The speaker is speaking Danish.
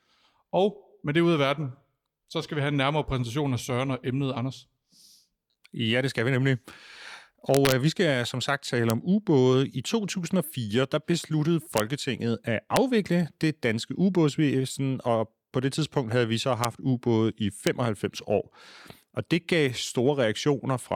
Og med det ud af verden, så skal vi have en nærmere præsentation af Søren og emnet Anders. Ja, det skal vi nemlig. Og øh, vi skal som sagt tale om ubåde. I 2004 der besluttede Folketinget at afvikle det danske ubådsvæsen, og på det tidspunkt havde vi så haft ubåde i 95 år. Og det gav store reaktioner fra